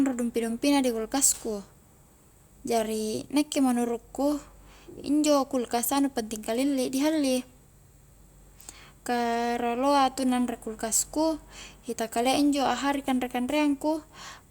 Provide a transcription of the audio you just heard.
dumpi-dumpi na di kulkas ku jari nakke menurukku injo kulkas a nu panting kalilli di halli ka rioloa wattunna anre kulkas ku itak kalia injo a hari kanre-kanreang ku